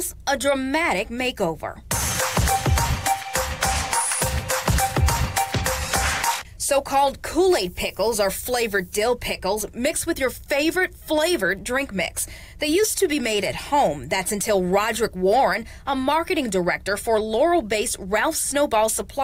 a dramatic makeover. So called Kool Aid pickles are flavored dill pickles mixed with your favorite flavored drink mix. They used to be made at home. That's until Rodrick Warren, a marketing director for Laurel based Ralph Snowball Supply